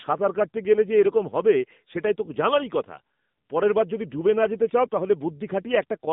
সাঁতার কাটতে গেলে যে এরকম হবে, সেটা তো জানা কথাই। পরের বার যদি ডুবে না যেতে চাও তাহলে বুদ্ধি খাটিয়ে একটা